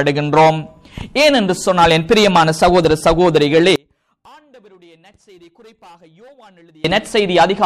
அழைக்கப்படுகின்றோம் ஏன் என்று சொன்னால் என் பிரியமான சகோதர சகோதரிகளே ஆண்டவருடைய நற்செய்தி குறிப்பாக யோவான் எழுதிய நற்செய்தி